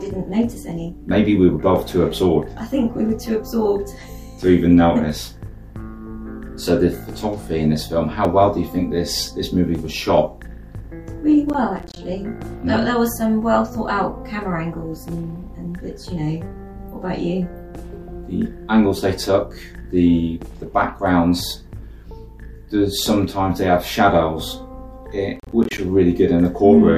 didn't notice any. Maybe we were both too absorbed. I think we were too absorbed to even notice. so the photography in this film, how well do you think this this movie was shot? really well actually. Mm. There, there was some well thought out camera angles and, and bits, you know. What about you? The angles they took, the the backgrounds, there's sometimes they have shadows, it, eh, which are really good in the courtroom,